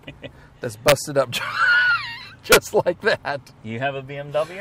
that's busted up just like that. You have a BMW?